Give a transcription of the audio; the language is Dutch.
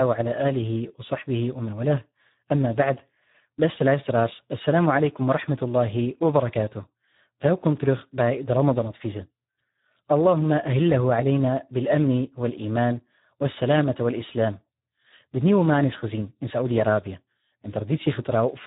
وعلى آله وصحبه ومن والاه أما بعد Beste luisteraars, assalamu alaikum wa rahmatullahi wa barakatuh. Welkom terug bij de Ramadan adviezen. Allahumma ahillahu alayna bil amni wal iman was salamata wal islam. De nieuwe maan is gezien in Saoedi-Arabië. En traditiegetrouw